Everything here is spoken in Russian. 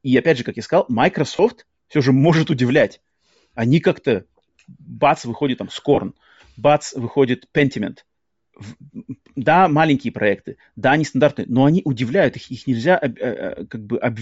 И опять же, как я сказал, Microsoft все же может удивлять. Они как-то... Бац, выходит там Scorn. Бац, выходит Pentiment да, маленькие проекты, да, они стандартные, но они удивляют, их, их нельзя э, э, как бы обвинить